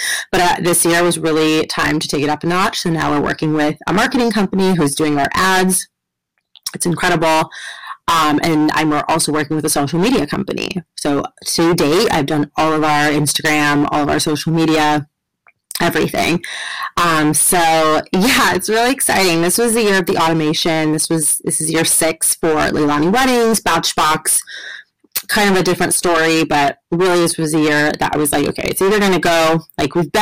But uh, this year was really time to take it up a notch. So now we're working with a marketing company who's doing our ads. It's incredible. Um, and I'm we're also working with a social media company. So to date, I've done all of our Instagram, all of our social media, everything. Um, so yeah, it's really exciting. This was the year of the automation. This was this is year six for Leilani Weddings, Bachbox, kind of a different story, but really, this was a year that I was like, okay, it's either going to go like we've